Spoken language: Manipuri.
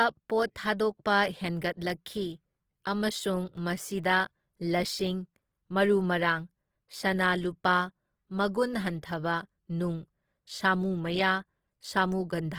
ꯄꯣꯠ ꯊꯥꯗꯣꯛꯄ ꯍꯦꯟꯒꯠꯂꯛꯈꯤ ꯑꯃꯁꯨꯡ ꯃꯁꯤꯗ ꯂꯁꯤꯡ, ꯃꯔꯨ ꯃꯔꯥꯡ, ꯁꯅꯥ ꯂꯨꯄꯥ, ꯃꯒꯨꯟ ꯍꯟꯊꯕ ꯅꯨꯡ, ꯁꯥꯃꯨ ꯃꯌꯥ, ꯁꯥꯃꯨꯒꯟꯙꯥꯒꯤ